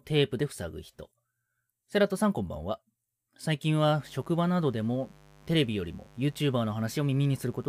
テープで塞ぐ人。セラトさんこんばんは。最近は職場などでもテレビよりも YouTuber の話を耳にすること